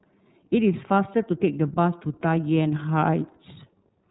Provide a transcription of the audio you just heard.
it is faster to take the bus to Tai Yuan Heights